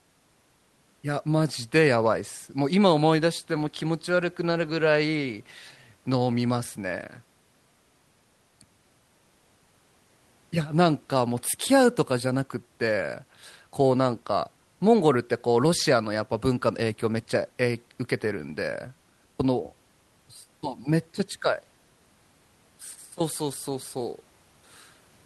いやマジでやばいっす。もう今思い出しても気持ち悪くなるぐらい飲みますね。いや、なんかもう付き合うとかじゃなくって、こうなんか、モンゴルってこうロシアのやっぱ文化の影響めっちゃ、えー受けてるんで、この、そうめっちゃ近い。そうそうそうそう。